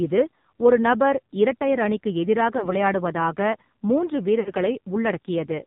இது ஒரு நபர் இரட்டையர் அணிக்கு எதிராக விளையாடுவதாக மூன்று வீரர்களை உள்ளடக்கியது.